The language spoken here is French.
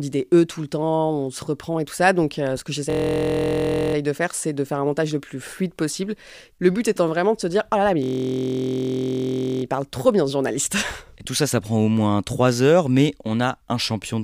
dit des E tout le temps, on se reprend et tout ça. Donc, euh, ce que j'essaye de faire, c'est de faire un montage le plus fluide possible. Le but étant vraiment de se dire Oh là là, mais il parle trop bien ce journaliste. Et tout ça, ça prend au moins trois heures, mais on a un champion